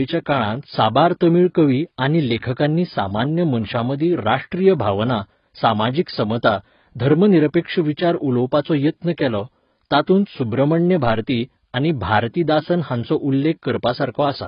काळांत साबार तमिळ कवी आनी लेखकांनी सामान्य मनशामदीं राश्ट्रीय भावना, समाजीक समता, धर्मनिरपेक्ष विचार उलोवपाचो यत्न केलो, तातूंत सुब्रमण्य भारती आनी भारतीदासन हांचो उल्लेख करपासारको आसा.